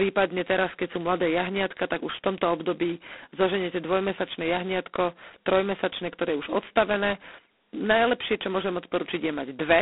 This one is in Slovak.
Prípadne teraz, keď sú mladé jahniatka, tak už v tomto období zoženete dvojmesačné jahniatko, trojmesačné, ktoré je už odstavené. Najlepšie, čo môžem odporučiť, je mať dve,